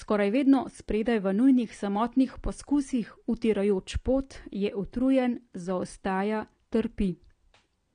skoraj vedno spredaj v njunih samotnih poskusih, utirajoč pot, je utrujen, zaostaja, trpi.